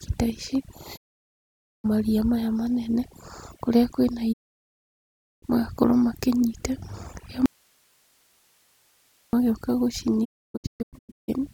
ta ici, maria maya manene, kũrĩa kwĩ na magakorwo makĩnyita, rĩrĩa magĩũka gũciũmithia,